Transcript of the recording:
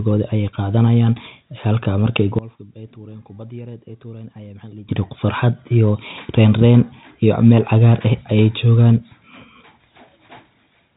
ayeey qaadanaayaaan halkaa markay golfka aay tuureen kubadi yareed ay tureen ayaa maxaa ladihi jire farxad iyo reyn reyn iyoo meel cagaar ah ayeey joogaan.